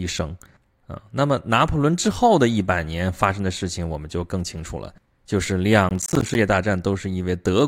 生。啊，那么拿破仑之后的一百年发生的事情，我们就更清楚了，就是两次世界大战都是因为德